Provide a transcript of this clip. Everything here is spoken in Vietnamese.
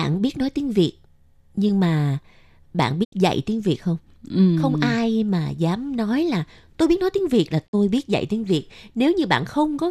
bạn biết nói tiếng việt nhưng mà bạn biết dạy tiếng việt không ừ. không ai mà dám nói là tôi biết nói tiếng việt là tôi biết dạy tiếng việt nếu như bạn không có